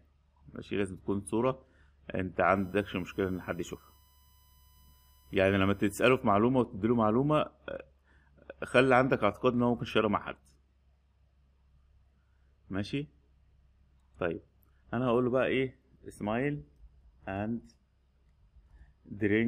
ماشي لازم تكون صوره انت عندكش مشكله ان حد يشوفها يعني لما تساله في معلومه وتديله معلومه آه، خلي عندك اعتقاد ان هو ممكن يشيرها مع حد ماشي طيب انا هقول له بقى ايه اسمايل اند درينك